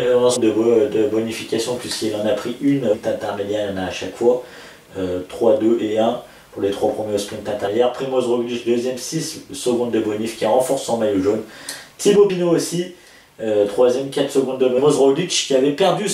de, bonification puisqu'il en a pris une au sprint intermédiaire, il y en a à chaque fois. 3, 2 et 1 pour les trois premiers au sprint intermédiaire. Primoz Roglic deuxième, 6 secondes de bonif qui renforce son maillot jaune. Thibaut Pinot aussi. Euh, troisième, 4 secondes de Primoz Roglic qui avait perdu